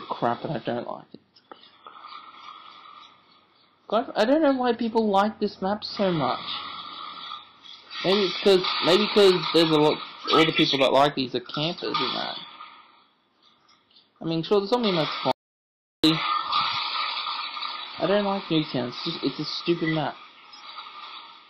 crap, and I don't like it. God, I don't know why people like this map so much. Maybe because maybe because there's a lot. All the people that like these are campers, and that. I mean, sure, the zombie map's fine, I don't like Nuketown. It's just it's a stupid map.